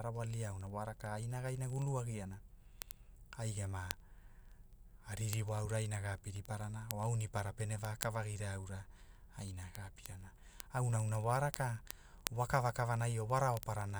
rawalia auna wa raka aina ge inagulu agiana, ai gema, a- ririwa aura aina ga api riparana o aunipara pene vakavagira aura, aina ge apirana, auna auna wa raka, wa kava kava nai o wa raoparana,